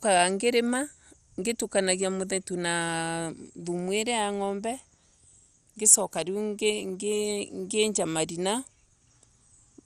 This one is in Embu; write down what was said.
ngarima. Ngitunanayo muthetu na thumu iria yo ngombe ngisoka ngienja marima